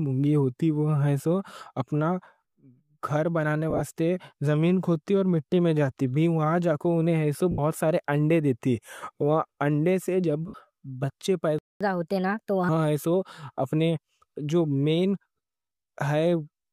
ایسو اپنا گھر بنانے واسطے زمین کھودتی اور مٹی میں جاتی، وہاں جا کے ایسو بہت سارے انڈے دیتی۔ وہاں انڈوں سے جب بچے پیدا ہوتے نا تو وہاں ایسو اپنے جو مین ہے